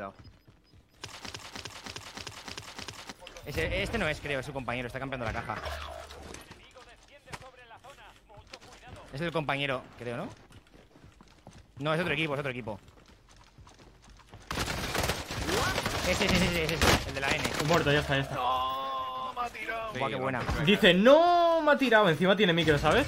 cuidado. este no es, creo, es su compañero. Está campeando la caja. Es el compañero, creo, ¿no? No, es otro equipo, es otro equipo. Ese, el de la N. muerto, ya está, ya está. No, me ha tirado. qué buena. Dice, no me ha tirado. Encima tiene micro, ¿sabes?